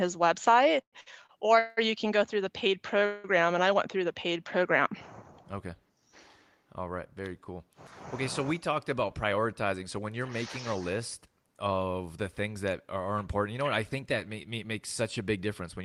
his website. Or you can go through the paid program, and I went through the paid program. Okay. All right, very cool. Okay, so we talked about prioritizing. So when you're making a list of the things that are, important, you know what? I think that may, may, makes such a big difference when